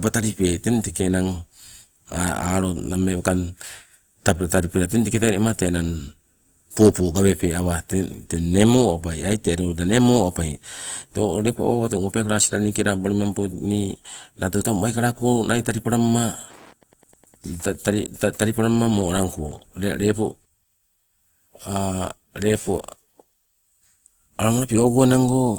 talipeai, teng teke enang alo nammee wakang taba talipoela teng teketai lema tee enang popo gawepe awa ten nee mo- abai o tee loida nee mo- abai. Tee o lepo awa owatu tee o asila niike lepo niike nado tang wate waikalako nai talipalamma, tat- talipalamma mo alangko lepo lea lepo aloma lapi ogo enang go